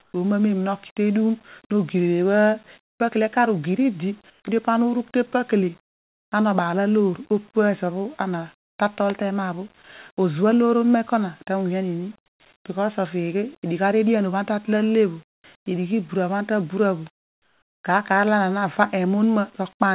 omo amem no ki tedun no gir ebha bkos of digha aaridien obho ana ta tol ale bho idigh ibura bho ana bura bho kar kar olo ana nava ema onuma to okpa